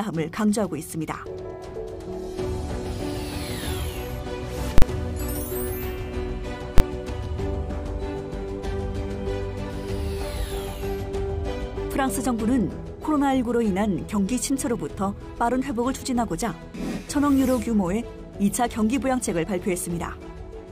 함을 강조하고 있습니다. 프랑스 정부는 코로나19로 인한 경기 침체로부터 빠른 회복을 추진하고자 천억 유로 규모의 2차 경기 부양책을 발표했습니다.